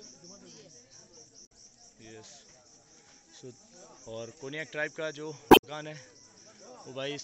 yes सुद और कोनिया tribe का जो मकान है वो भाई इस